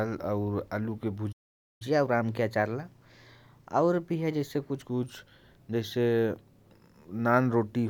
आलू के भुजिया और आम के आचार है। और देखल जाए तो नान, रोटी,